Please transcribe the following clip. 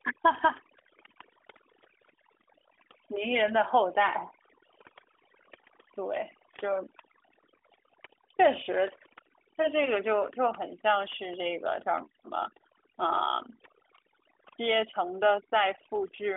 名人的后代，对，就确实，它这个就就很像是这个叫什么啊、阶层的再复制